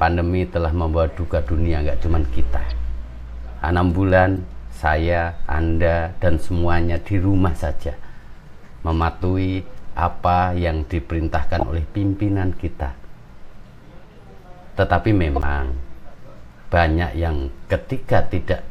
pandemi telah membawa duka dunia nggak cuman kita enam bulan saya Anda dan semuanya di rumah saja mematuhi apa yang diperintahkan oleh pimpinan kita. Tetapi memang banyak yang ketika tidak